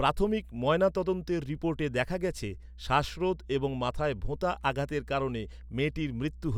প্রাথমিক ময়নাতদন্তের রিপোর্টে দেখা গেছে শ্বাসরোধ এবং মাথায় ভোঁতা আঘাতের কারণে মেয়েটির মৃত্যু